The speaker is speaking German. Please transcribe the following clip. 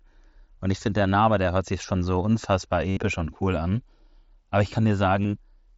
Und ich finde, der Name, der hört sich schon so unfassbar episch und cool an. Aber ich kann dir sagen,